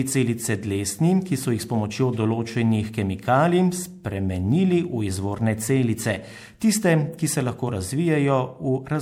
celice dlesni, ki so jih s pomočjo določenih kemikalij spremenili v izvorne celice, tiste, ki se lahko razvijejo v